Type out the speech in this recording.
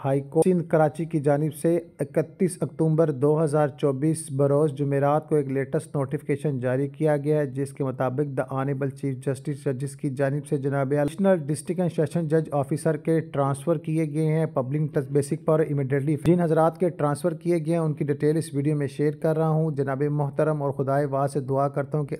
high court Sindh Karachi की जानब से 31 अक्टूबर 2024 बरोज़ जुमेरात को एक लेटेस्ट नोटिफिकेशन जारी किया गया है जिसके मुताबिक द आनेबल चीफ जस्टिस जजिस की जानब से जनाब एडिशनल डिस्ट्रिक्ट एंड सेशन जज ऑफिसर के ट्रांसफ़र किए गए हैं पब्लिक बेसिक पर इमिडियटली जिन हजरात के ट्रांसफ़र किए गए हैं उनकी डिटेल इस वीडियो में शेयर कर रहा हूँ जनाब मोहतरम और खुदाए वाह से दुआ करता हूँ कि